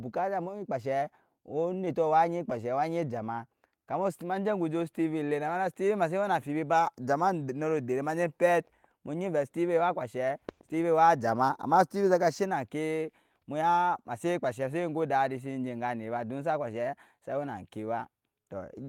bukata mu enyi kpashɛ onɛtɔɔ waenyi kpashɛ waenyi jama kama a gama ma jɛ guju steven iɛnɛ mana steven masi wɛi na fibi ba jama hɛra der mayɛ pɛt mu enyi vɛi seven wa kpashɛ steven wa jama ama steven saka shɛ nakɛ muya masi kpashɛ masi gɔdadi masi jɛgam ba don sa kpashe sa wɛi nakɛba tɔɔ